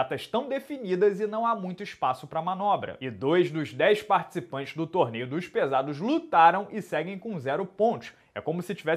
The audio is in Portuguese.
datas estão definidas e não há muito espaço para manobra. E dois dos dez participantes do torneio dos pesados lutaram e seguem com zero pontos é como se tivessem